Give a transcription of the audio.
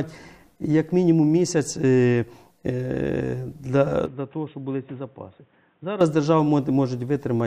як мінімум місяць для для того, щоб були ці запаси. Зараз держава може витримати,